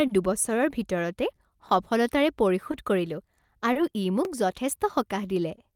দুবছৰৰ ভিতৰতে সফলতাৰে পৰিশোধ কৰিলো আৰু ই মোক যথেষ্ট সকাহ দিলে।